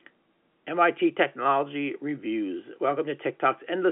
MIT Technology Reviews. Welcome to TikTok's endless